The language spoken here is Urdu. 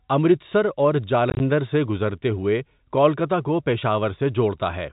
امرتسر اور جالندھر سے گزرتے ہوۓ کولکتہ کو پشاور سے جوڑتا ہے۔